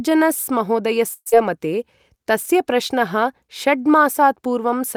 जॉर्जनस् महोदयस्य मते तस्य प्रश्नः षड्मासात् पूर्वं